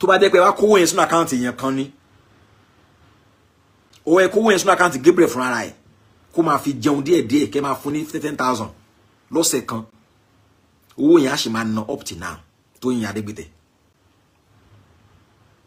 tó bá jẹ́ pé wá kówó yẹn sínú àkáǹtì yẹn kan ni ó ẹ kówó yẹn sínú àkáǹtì Gabriel fúnra ẹ̀ kó máa fi jẹun díẹ̀díẹ̀ kẹ́ máa fún ní ten thousand lọ́sẹ̀ kan owó yẹn á sì máa ná up till now tó yin Adégbìtẹ́